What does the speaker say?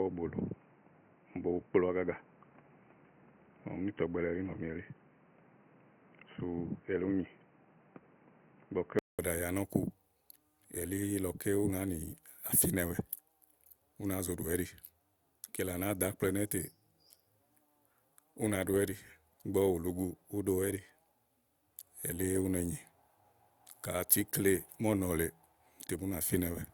bòlò bo kplo agaga ɔmi níì tɔgbe le ɛɖí nɔ̀ɔmi elí sú elí úni nyì ígbɔké ɔwɔ ɖàa ya nɔ̀ku elílɔké ú náa nì àfínɛwɛ, ú nàáa zo ɖòwɛ ɛɖi kele à nàáa dò ákple ɛnɛ́ tè ú nàá ɖowɛ ɛ́ɖi, igbɔ ɔwɔ wùlì ugu ùú ɖowɛ ɛ́ɖi elí ú ne nyì ka à tu íkle mɔ́ɔ̀nɔ lèe tè bú nà fínɛwɛ